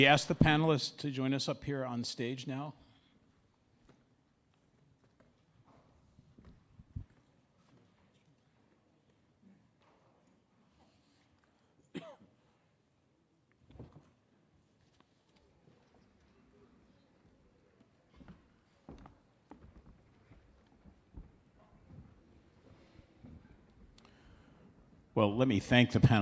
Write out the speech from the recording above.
ask the panelists to join us up here on stage now? Well, let me thank the panelists